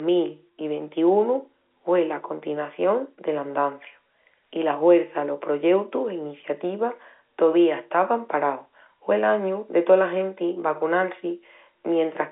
mil i ventiunu hue la continación del andanciu i la huerça los proyeutus i eniciativas tovía estavan paraus. Hue'l añu de tola genti vacunal-si mentris